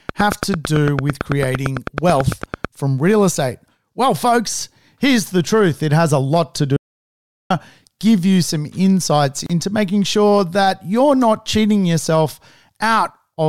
have to do with creating wealth from real estate? Well, folks, here's the truth it has a lot to do to give you some insights into making sure that you're not cheating yourself out